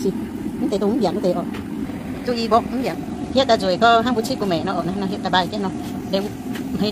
nó tệ tôi cũng dặn dạ, nó tệ rồi ờ. tôi y bột cũng dặn dạ? hiện tại rồi có hàng bút chì của mẹ nó ở nó hiện tại bài cái nó đem hay